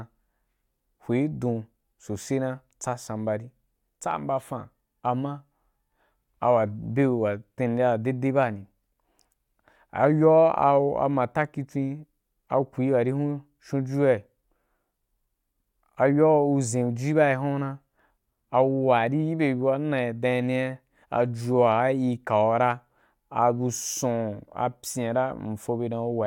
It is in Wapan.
hye i don na sosaina tsa sambari, tsa ambafan, amma awa de wo wa tingba wa deìdeí na bani, ayo wa amgtakhi tswen a ku’i wari hunshu jun bai ayo ‘ ai gu zhen ji bai hunwa na awuwa iri gobye buwamna dayini ajuwa iri kowaga abu sun a pyira īn fo dan wuwari